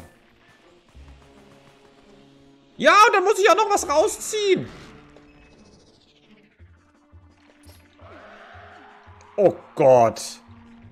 Ja, und dann muss ich ja noch was rausziehen. Oh Gott.